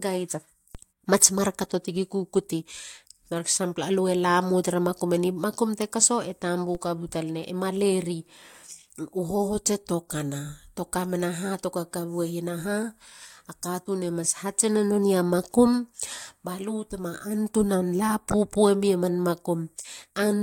mats markato tigi kukuti eg;a lue la mou tra makum eni. makum tekaso e tambu kabu taleiena ha a katun e mas hatsena nona makum. Ba lu tema antuein lu pupue miaman makum.